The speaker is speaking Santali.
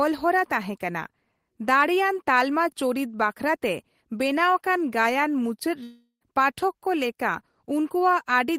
ᱚᱞᱦᱚᱨᱟ ᱛᱟᱸᱦᱮ ᱠᱟᱱᱟ, ᱫᱟᱲᱮᱭᱟᱱ ᱛᱟᱞᱢᱟ ᱪᱚᱨᱤᱛ ᱵᱟᱠᱷᱨᱟ ᱛᱮ ᱵᱮᱱᱟᱣ ᱟᱠᱟᱱ ᱜᱟᱭᱟᱱ ᱢᱩᱪᱟᱹᱫ ᱯᱟᱴᱷᱚᱠ ᱠᱚ ᱞᱮᱠᱟ ᱩᱱᱠᱩᱣᱟᱜ ᱟᱹᱰᱤ